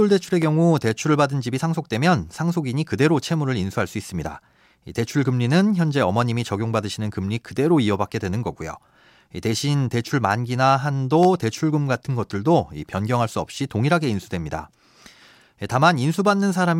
대출의 경우 대출을 받은 집이 상속되면 상속인이 그대로 채무를 인수할 수 있습니다. 대출 금리는 현재 어머님이 적용받으시는 금리 그대로 이어받게 되는 거고요. 대신 대출 만기나 한도, 대출금 같은 것들도 변경할 수 없이 동일하게 인수됩니다. 예, 다만 인수받는 사람이